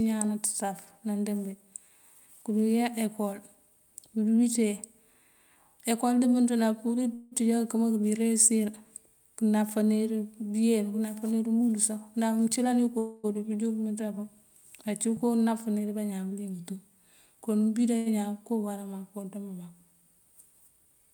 ñaan náţaf nandëmbi, këdu yá ekool këdu wíiţe. Ekool dëmënţ duŋ apurir pëţíju akëma bí reyësir kënáfánir bëyeenu kënáfánir umundu sá. Ndah mëncëlani ikool ţí pëjuk pëmënţa puŋ acíko wunáfánir wí bañaan bëliŋ tú. Kon ubida ñaan mak uko dëmb mak.